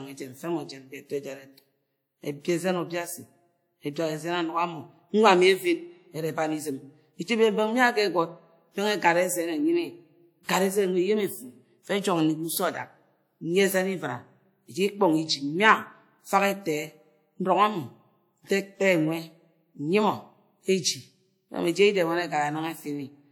nwe jẹ mfẹ mo jen ga ẹtu ẹjara ẹtu ẹbia ẹzẹn ubi asi ẹbia wa ẹzẹn yẹ anuga mọ nwa ma even are eba ni izɨm eje bẹng bẹng mbia aga ẹgọt bẹng ẹgara ẹzẹn ẹnyi ni ẹgara ẹzẹn nwẹ eye mọ ẹfu ẹfẹ ẹjog ni ga uso ọdag nye ezen ivɨra iji ikpọng iji mbia mfak ẹtọ-e nrọngọ mọ nda ẹtọ e nwẹ nyi mọ eji nang ma eje yida ẹgara nang ẹfi ni